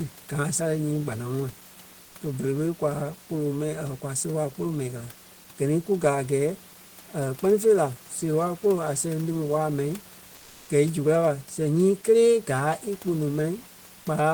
gaa a sale nyii kpanaŋɔɔi. So berei ɓé kwa kpolo mɛni kwa seɣe waa kpolo mɛni kɛ la. Gɛ ni kú gaa a gɛɛ kpɛ́ni fêi la seɣe waa kpolo a sɛŋ líɓi waa mɛi gɛ̂i zu kulai ɓa, sɛŋ nyii kélee gáa í kpono mai kpaa